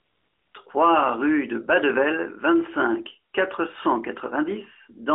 trois rue de Badevel, vingt-cinq, quatre cent quatre-vingt-dix,